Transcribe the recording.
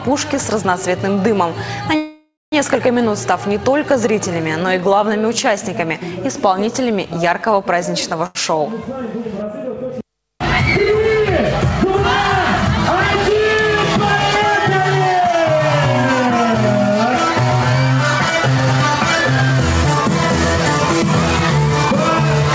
хлопушки с разноцветным дымом. На несколько минут став не только зрителями, но и главными участниками, исполнителями яркого праздничного шоу.